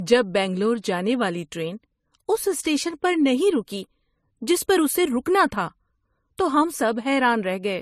جب بنگلور جانے والی ٹرین اس اسٹیشن پر نہیں رکی جس پر اسے رکنا تھا تو ہم سب حیران رہ گئے۔